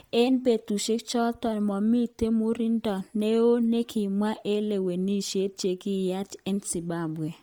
Eng betushek choton momiten murindo neo nekikimwa eng lewenishet chekiyaak eng Zimbabwe.